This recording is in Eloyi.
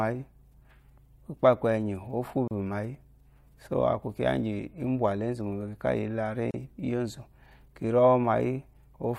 mayí. Ikpàkpà ɛ̀nyì, ǒ fu úbyì mayí so a kwu kyiya íŋgyì ǐ mbwà la ěnzù mò, i ka la ìyilaréyi íyì énzù. Ki rí ɔ́wɛ́ mayí, ǒ